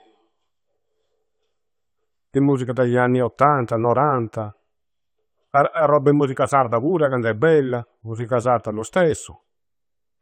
de musica degli anni ottanta, noranta. A ro. A roba de musica sarda pura candu è bella, musica sarda lo stessu.